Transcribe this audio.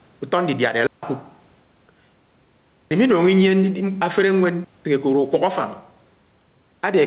úto ndidia adé atakud. imé núng inyié afele mfén esé ekóod ùkwọhọ áfáng ade